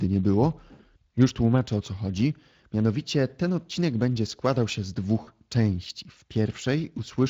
nie było. Już tłumaczę o co chodzi. Mianowicie ten odcinek będzie składał się z dwóch części. W pierwszej usłyszysz